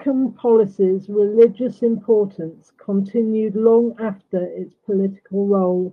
Hierakonpolis’s religious importance continued long after its political role